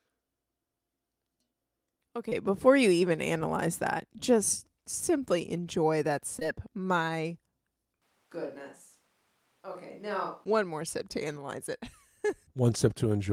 Okay, before you even analyze that, just simply enjoy that sip. My goodness. Okay, now one more sip to analyze it. one sip to